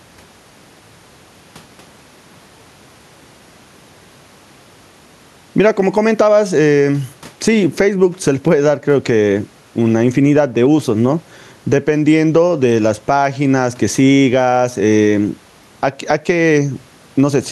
Mira, como comentabas, eh, sí, Facebook se le puede dar creo que una infinidad de usos, ¿no? Dependiendo de las páginas que sigas, em, a, qué, a qué- no sé, si